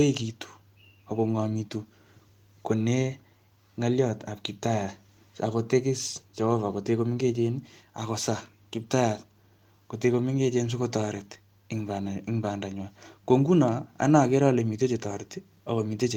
koekitu akong'omitu konae ngoliot ap kiptayat. Akotegis Jehovah kotee komengechen. Akosaa kiptayat kotee komengechen sikotoret eng banda, eng banda nywaa. Ko nguno, agere ale mitei chetoreti, akomite che